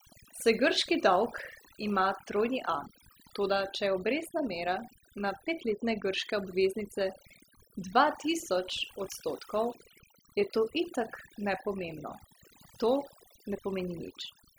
Saj grški dolg ima trojni A, toda če je obrestna mera na petletne grške obveznice dva tisoč odstotkov, je to itak nepomembno, to ne pomeni nič.